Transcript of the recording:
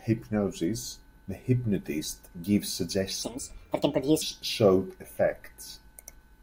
hypnosis, the hypnotist gives suggestions that can produce sought effects.